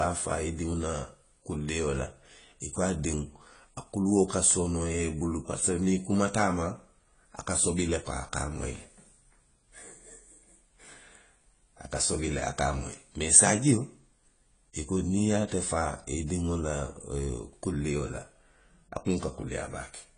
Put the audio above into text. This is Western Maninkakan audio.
baa faa i diŋo la kullio la, i ko a diŋ, a kuluo ka sooneyaa i bulu le parisiko niŋ kumata a ma, a ka sobi le kuwa, a ka a moyi. a ka sobi le, a ka moyi. mee saajio. i ko niŋ i ye a te faa i diŋo la e, kullio la, a kuŋo ka kuliyaa baake,